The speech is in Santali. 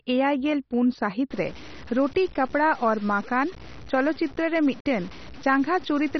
ᱮᱭᱟᱭ ᱜᱮᱞ ᱯᱩᱱ ᱥᱟᱹᱦᱤᱛᱨᱮ 'ᱨᱳᱴᱤ ᱠᱟᱯᱲᱟ ᱚᱣᱭᱚᱨ ᱢᱟᱠᱟᱱ' ᱪᱚᱞᱚᱠᱪᱤᱛᱟᱹᱨᱨᱮ ᱢᱤᱫᱴᱟᱝ ᱪᱟᱸᱜᱟ ᱪᱩᱨᱤᱛ